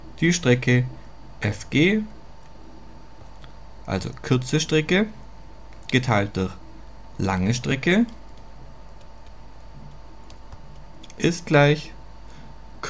die Strecke FG, also kürze Strecke, geteilt durch lange Strecke, ist gleich